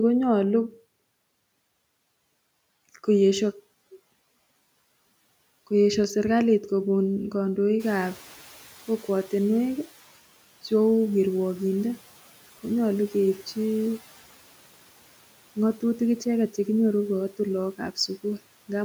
konyolu koyesho serikalit kokon kondoikab kokwotinwek cheu kirwokindet konyolu keibchi ng'otutik icheket chekinyoru kokotun lookab sukul